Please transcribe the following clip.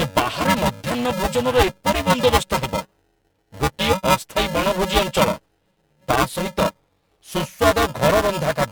ବାହାରେ ମଧ୍ୟାହ୍ନ ଭୋଜନର ଏପରି ବନ୍ଦୋବସ୍ତ ହେବ ଗୋଟିଏ ଅସ୍ଥାୟୀ ବଣଭୋଜି ଅଞ୍ଚଳ, ତା' ସହିତ ସୁସ୍ୱାଦ ଘର ରନ୍ଧା